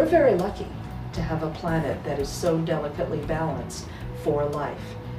very lucky to have a planet that is so delicately balanced for life.